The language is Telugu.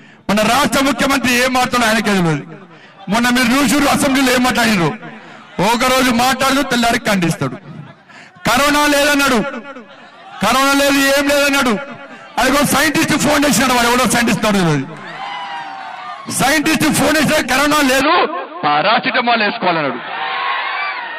మన రాష్ట్ర ముఖ్యమంత్రి ఏం మాట్లాడో ఆయనకే తెలియదు మొన్న మీరు చూసారు అసెంబ్లీలో ఏం మాట్లాడినారు ఒకరోజు మాట్లాడుతూ తెల్లారికి ఖండిస్తాడు కరోనా లేదన్నాడు కరోనా లేదు ఏం లేదన్నాడు కూడా సైంటిస్ట్ ఫోన్ చేసినాడు వాడు ఎవడో సైంటిస్ట్ తెలియదు సైంటిస్ట్ ఫోన్ వేస్తే కరోనా లేదు పారాసిటమాల్ వేసుకోవాలన్నాడు